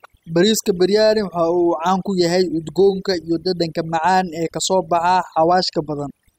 Bariiska Biryani waxa uu caan ku yahay udgoonka iyo dhadhanka macaan ee ka soo baxa xawaashka badan.